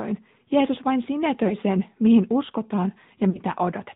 Jeesus vain sinetöi sen, mihin uskotaan ja mitä odotetaan.